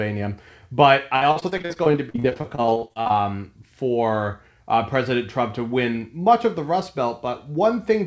Pennsylvania, but I also think it's going to be difficult um, for uh, President Trump to win much of the Rust Belt. But one thing